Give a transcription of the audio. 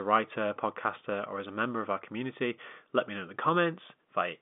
a writer, podcaster, or as a member of our community, let me know in the comments, via